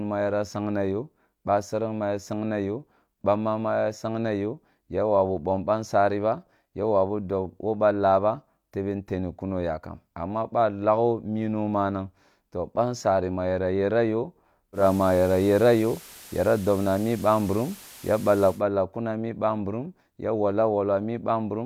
ma yara sangna yo basing ma ya sang na yo bamma ma ya sang na yo yo wobi hom bansaru ba ya wabu dob wo ba laa ba tebe nteni kuno uakam amma ba lagho mino manang to bansari ma yara yerna yo babira ma yara ye ra yerna yo babira ma yra yerra yo yara dobwa a mi bambruurm ya balla kin ami ba mburum ya wolla wollo mi ba mburum